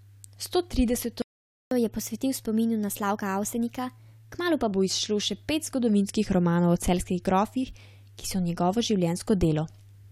Stotrideseto je posvetil spominu na Slavka Avsenika, kmalu pa bo izšlo še pet zgodovinskih romanov o celjskih grofih, ki so njegovo življenjsko delo.